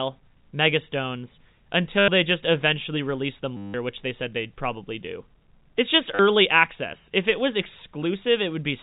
mega stones until they just eventually release them later, which they said they'd probably do. It's just early access. If it was exclusive, it would be